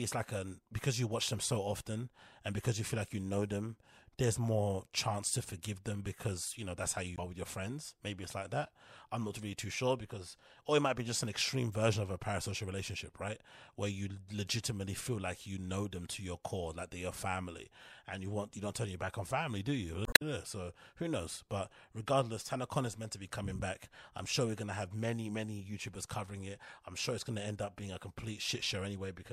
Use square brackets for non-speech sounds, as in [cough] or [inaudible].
it's like a, because you watch them so often and because you feel like you know them, there's more chance to forgive them because you know that's how you are with your friends. Maybe it's like that. I'm not really too sure because, or it might be just an extreme version of a parasocial relationship, right? Where you legitimately feel like you know them to your core, like they're your family, and you want you don't turn your back on family, do you? [laughs] So who knows? But regardless, TanaCon is meant to be coming back. I'm sure we're gonna have many many YouTubers covering it. I'm sure it's gonna end up being a complete shit show anyway because